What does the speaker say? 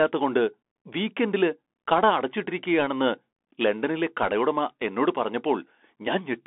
വീക്എൻഡിൽ കട അടച്ചിട്ടിരിക്കുകയാണെന്ന് ലണ്ടനിലെ കടയുടമ എന്നോട് പറഞ്ഞപ്പോൾ ഞാൻ